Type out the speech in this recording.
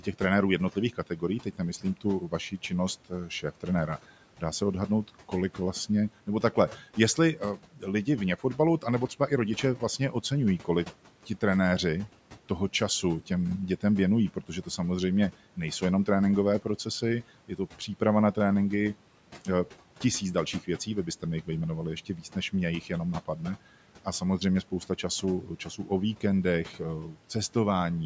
těch trenérů jednotlivých kategorií, teď nemyslím tu vaši činnost eh, šéf trenéra, dá se odhadnout, kolik vlastně, nebo takhle, jestli eh, lidi vně fotbalu, anebo třeba i rodiče vlastně oceňují, kolik ti trenéři toho času těm dětem věnují, protože to samozřejmě nejsou jenom tréninkové procesy, je to příprava na tréninky, eh, tisíc dalších věcí, vy byste mi jich vyjmenovali ještě víc, než mě jich jenom napadne. A samozřejmě spousta času, času o víkendech, cestování,